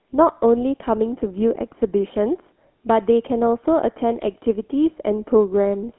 not only coming to view exhibitions but they can also attend activities and programmes